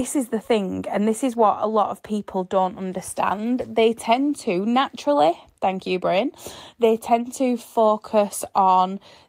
this is the thing, and this is what a lot of people don't understand. They tend to naturally, thank you, brain, they tend to focus on